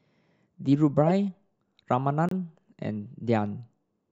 Dhirubhai Ramanand and Dhyan